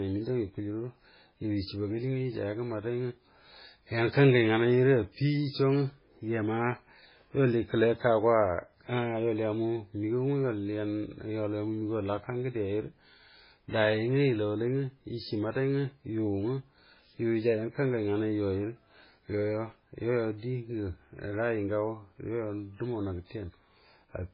minda ngə yukul yado yu ishifagali nga ijayagə mudai nga yau kangai nganairə affisho nga iwra yol ikəle kagu a yol yamu migan nga yol yan yol yamu ungauwa laka ngədeyi rə dayeyi nga yilawal nga ishi mbədai yu nga ya ija yan kangai nai yu wai rə yonye yo dingə ra ayi ng auwa yoyo dumuwan gəteri